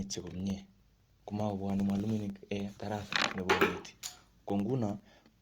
komyee. Ko makobwane mwalimunik []um darasa nyikoneti. Ko nguno,